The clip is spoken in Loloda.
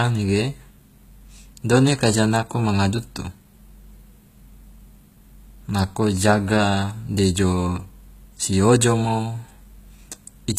nege done ka ja nako manga dutu? Nako jaga de jo si ojomo i